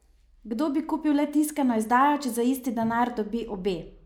Kdo bi kupil le tiskano izdajo, če za isti denar dobi obe?